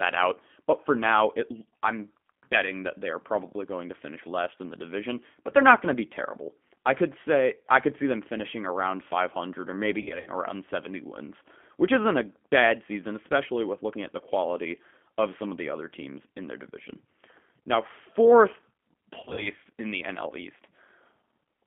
that out. But for now, it, I'm betting that they are probably going to finish last in the division, but they're not going to be terrible. I could say I could see them finishing around 500 or maybe getting around 70 wins, which isn't a bad season, especially with looking at the quality of some of the other teams in their division. Now, fourth place in the NL East.